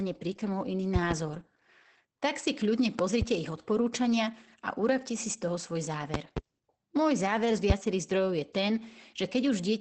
príkrmov iný názor. Tak si kľudne pozrite ich odporúčania a urabte si z toho svoj záver. Môj záver z viacerých zdrojov je ten, že keď už dieťa